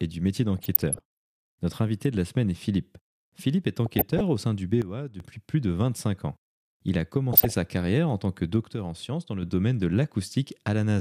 et du métier d'enquêteur. Notre invité de la semaine est Philippe. Philippe est enquêteur au sein du BEA depuis plus de 25 ans. Il a commencé sa carrière en tant que docteur en sciences dans le domaine de l'acoustique à la